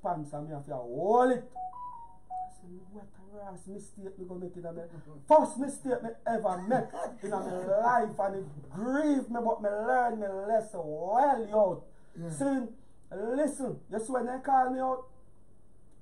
pants and me have to hold it. I said, what a rash mistake me gonna make in a me. First mistake me ever make in a my life and it grieved me but me learn me lesson well yo. Yeah. Sin, listen, you see when they call me out,